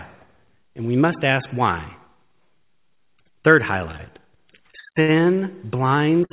And we must ask why. Third highlight Sin blinds